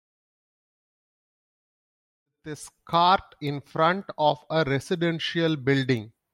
A mailman poses with his cart in front of a residential building.